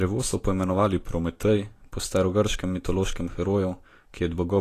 Drevo so poimenovali Prometej po starogrškem mitološkem heroju, ki je